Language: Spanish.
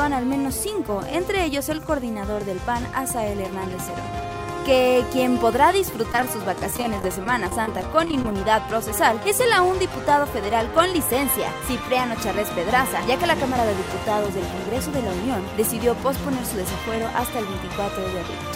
al menos cinco, entre ellos el coordinador del PAN, Asael Hernández Cerón que quien podrá disfrutar sus vacaciones de Semana Santa con inmunidad procesal es el aún diputado federal con licencia, Cipriano Charrés Pedraza, ya que la Cámara de Diputados del Congreso de la Unión decidió posponer su desafuero hasta el 24 de abril.